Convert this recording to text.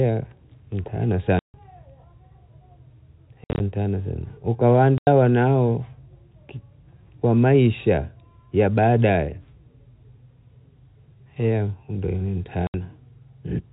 hea ni ntana sana hea ntana sana ukabhaanda bhanako kwa maisha ya baadae hea ndo ibhe ntana